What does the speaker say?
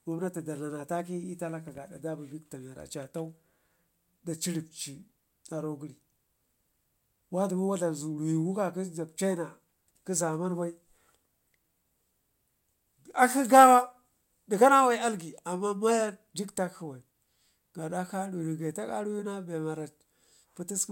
gwamnati dan na na dakə dabi bikta mewara aci a tau daciribci na aro gəri waduma wa dlam ruwegu kakə dak china kə zaman bai, akshi gawa dikka na awayu alge amman maya jiktakci bai gaada nen gai tak aruwe na bemi Patiskumu